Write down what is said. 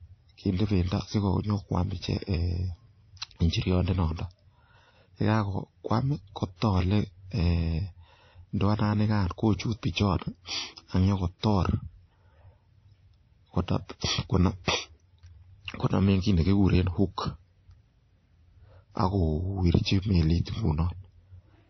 kindee bendo asikonyokwam inchiriondon, yekakwam kotole indoananikan kochuut bichon ak inyokotor konomen tukuk chekikuren hook akowirchi melit ingunon.